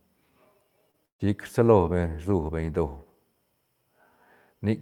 chic rsalo beñ rsu beñ doob nic